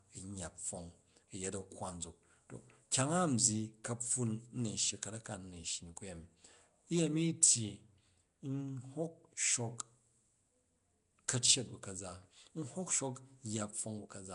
n yya pfong u yet a̱kkwa nzuk, kyang a n byyi ka̱pffun n nun shyi ka̱rak ka u̱ nun shyi ni u̱ kuyemi, uyemi tyyi n hoh shok ka̱ccet bu̱ kaza n hok shok yya pfwong bu ka̱za